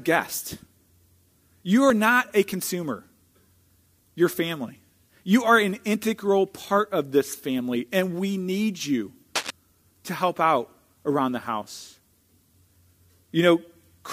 guest, you are not a consumer, your family. You are an integral part of this family, and we need you to help out around the house. You know,